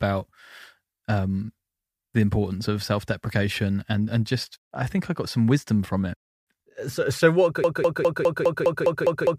about um, the importance of self-deprecation and and just I think I got some wisdom from it. Uh, so so what got